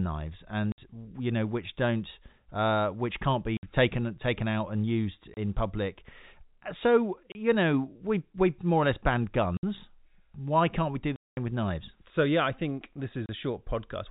knives, and you know which don't, uh, which can't be taken taken out and used in public. So you know we we more or less banned guns why can't we do the same with knives? So yeah, I think this is a short podcast.